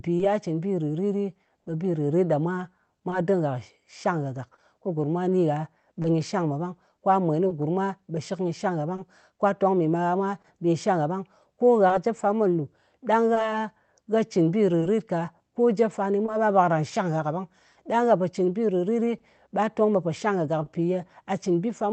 Mpi ya cɨn bi rìrit ɗɨ, ɓe bi rìt-rit ɗa mwa mwa dinga shang ngha gàk. Gurm mwa ni gha ɓe nyɨ shang mwa ɓang. Kwa mwen kɨ gurm mwa, ɓe shɨk nyɨ shang gha ɓang. Kwa tong kɨ mɨ ma gha mwa ɓe nyɨ shang gha ɓang. Ko gha kɨ jep fa mwa lù, ɗang gha, gha cɨn bi rɨrit ka, ko jep fa ni mwa kɨni mwa ɓe karan shang gha kaɓang. Ɗang gha pò cɨn bi rìrit, ɓe tong ɓe pò shang gha gàk. Mpì ye gha cɨn bi fa